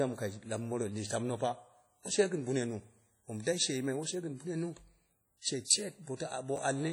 mu, kai lammoro tamno fa woi she gɨn bunena wom dai she yimai woi she gɨn bunna she teet bo ala bo alle